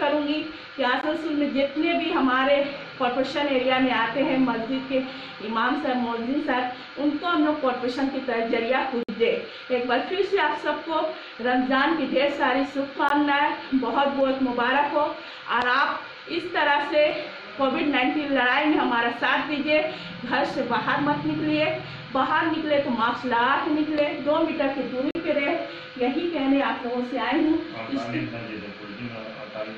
करूँगी कि आसनसोल में जितने भी हमारे कॉरपोरेशन एरिया में आते हैं मस्जिद के इमाम साहब मोजिन साहब उनको हम लोग कॉरपोरेशन की तरह जरिया पूछ दे एक बार फिर से आप सबको रमज़ान की ढेर सारी शुभकामनाएँ बहुत बहुत मुबारक हो और आप इस तरह से कोविड नाइन्टीन लड़ाई में हमारा साथ दीजिए घर से बाहर मत निकलिए बाहर निकले तो मास्क लगा के निकले दो मीटर की दूरी पे रहे यही कहने आप लोगों से आई हूँ